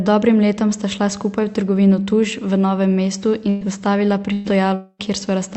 dobrim letom sta šla skupaj v trgovino Tuš v Novem mestu in se ustavila pri stojalu, kjer so